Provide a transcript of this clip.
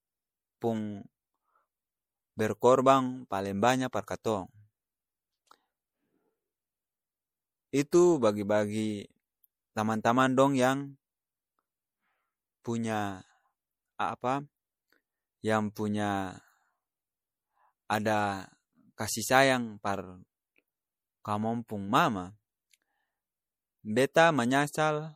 pung ber-korbang paleng banya par katong, itu bagi-bagi tamang-tamang dong yang puny apa? Yang punya ada kasih sayang par kamong pung maamaa! Beta manyasal